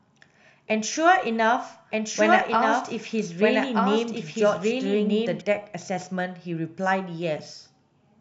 and sure enough when I asked if he's really named George during the deck assessment he replied yes